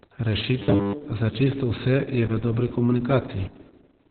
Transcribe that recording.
Rešitev za čisto vse je v dobri komunikaciji.